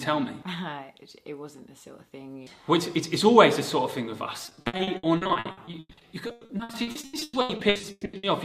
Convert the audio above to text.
tell me. it, it wasn't the sort of thing. You... Well, it's, it's, always the sort of thing with us, day or night. You, you got, see, this, this is where you piss, piss me off.